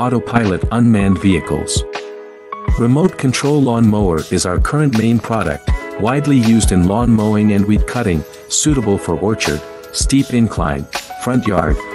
autopilot unmanned vehicles. Remote control lawn mower is our current main product, widely used in lawn mowing and weed cutting, suitable for orchard, steep incline, front yard,